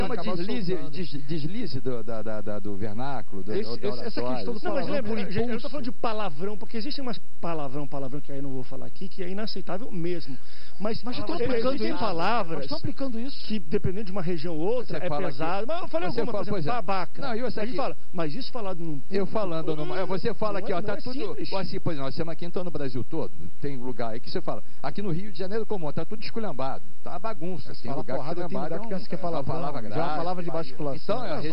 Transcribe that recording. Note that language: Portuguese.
chama deslize do vernáculo, Essa questão do palavrão. Eu não estou falando de palavrão, porque existem umas palavrão, palavrão que aí não vou falar aqui, que é inaceitável mesmo. Mas, mas estão aplicando tem palavras. estão aplicando isso. Que dependendo de uma região ou outra, é pesado. Aqui. mas eu falei mas alguma fala, coisa, é. babaca. Não, eu aqui, fala, mas isso falado num. Eu falando, numa, você fala aqui, é- ó, tá é tudo. Assim, pois nós estamos aqui então no Brasil todo, tem lugar aí que você fala. Aqui no Rio de Janeiro como tá tudo esculhambado. Tá bagunça. Assim, tem lugar porrada, é que tem lugar que que é Palavra grave, uma palavra de basculação. Então, é a